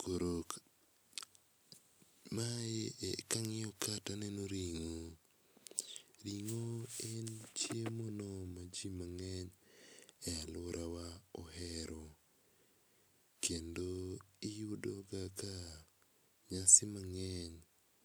Mae ka angiyo kae to aneno ring'o. Ring'o en chiemo no ma ji mangeny e aluora wa ohero kendo iyudo ga ka nyasi mangeny